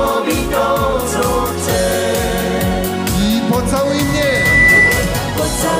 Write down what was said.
robi to.